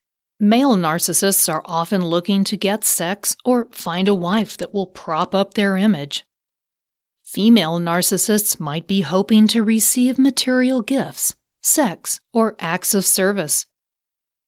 Male narcissists are often looking to get sex or find a wife that will prop up their image. Female narcissists might be hoping to receive material gifts, sex, or acts of service.